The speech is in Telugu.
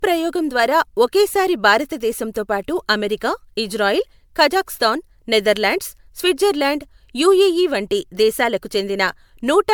ప్రయోగం ద్వారా ఒకేసారి భారతదేశంతో పాటు America, Israel, Kazakhstan, Netherlands, Switzerland, UAE వంటి దేశాలకు చెందిన